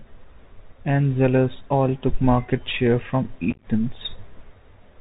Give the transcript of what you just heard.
and Zellers all took market share from Eaton's.